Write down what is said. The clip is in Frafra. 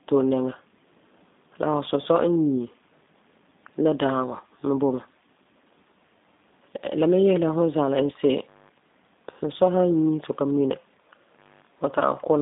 tole nɛŋa la fu sunsua n nyie la daaŋɔ me bo mɛ. La me yese fu n zali bu se'em. Fu sunsua san yie ti fu ka mina fu ta'am ku